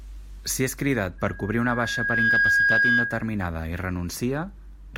Si és cridat per cobrir una baixa per incapacitat indeterminada i renuncia